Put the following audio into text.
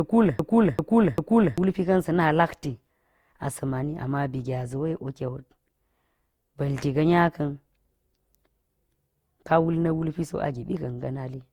wulpi ka̱n a sa̱a̱ laki a sa̱a̱ mani, ama bi gyazi wo yek wo kewu, ba̱lti ga̱ nya ka̱n, ka wul na̱ wulpi so a giɓi ka̱n ka̱ nali,